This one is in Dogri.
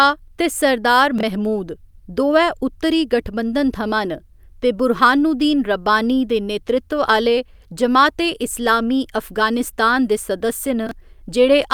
ते सरदार महमूद दोऐ उत्तरी गठबंधन थमां न ते बुरहानुद्दीन रब्बानी दे नेतृत्व आह्‌‌‌ले जमात ए इस्लामी अफगानिस्तान दे सदस्य न जेह्‌‌ड़े